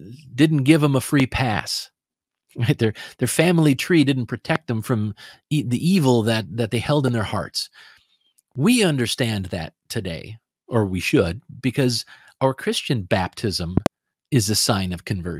didn't give them a free pass. Right? Their their family tree didn't protect them from e- the evil that that they held in their hearts. We understand that today, or we should, because our Christian baptism is a sign of conversion.